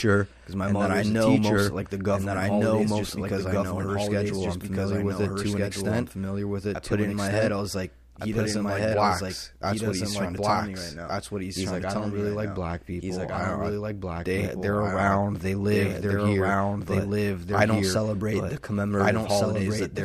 because my mother is a teacher and that I know most like the government holidays just because I know her schedule or I'm familiar with it to an extent. I put it in my head, I was like, he doesn't like blacks. That's what he's trying to tell me right now. He's like, I don't really like black people. I, I they they're around, they live, they're here, but I don't celebrate the